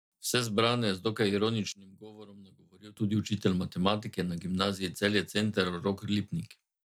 Vse zbrane je z dokaj ironičnim govorom nagovoril tudi učitelj matematike na Gimnaziji Celje Center Rok Lipnik.